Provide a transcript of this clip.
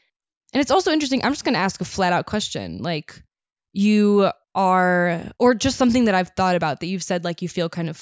And it's also interesting. I'm just going to ask a flat out question. Like you are or just something that I've thought about that you've said like you feel kind of